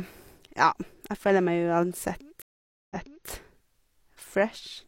Ja, jeg føler meg uansett fresh.